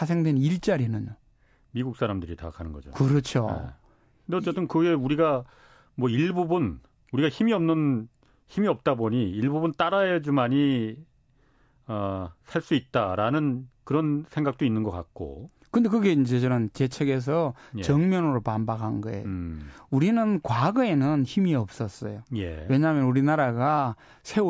파생된 일자리는 미국 사람들이 다 가는 거죠. 그렇죠. 네. 어쨌든 그게 우리가 뭐 일부분 우리가 힘이 없는 힘이 없다 보니 일부분 따라야지만이 어, 살 수 있다라는 그런 생각도 있는 것 같고. 근데 그게 이제 저는 제 책에서 예. 정면으로 반박한 거예요. 음. 우리는 과거에는 힘이 없었어요. 예. 왜냐하면 우리나라가 세월